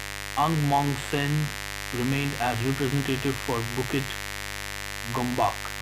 Ang Mong Seng remained as representative for Bukit Gombak.